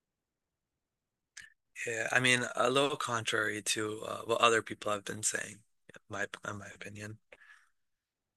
Yeah, I mean, a little contrary to uh, what other people have been saying, in my in my opinion.